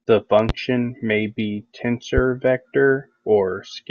The function may be tensor-, vector- or